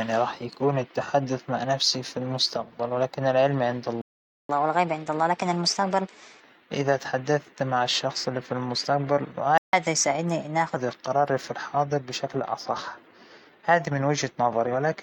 اختار إنى أتحدث مع حالى بالمستقبل، لأنه أقل شى أعرف أش الغلطات اللى راح أرتكبها وأحاول أتجنبها، لكن الماضى أنا الحمد لله راضية عنه راضية تمام الرضا، وحتى لو ما قدرت أتحدث مع حالى بالمستقبل فأنا الحمد لله راضى